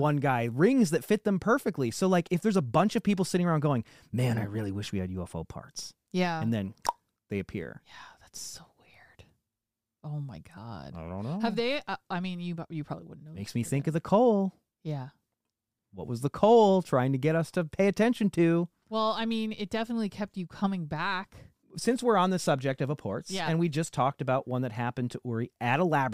one guy, rings that fit them perfectly. So like if there's a bunch of people sitting around going, "Man, I really wish we had UFO parts." Yeah, and then they appear. Yeah, that's so weird. Oh my god. I don't know. Have they? Uh, I mean, you you probably wouldn't know. Makes me think of the coal. Yeah. What was the coal trying to get us to pay attention to? Well, I mean, it definitely kept you coming back. Since we're on the subject of apports, yeah. and we just talked about one that happened to Uri at a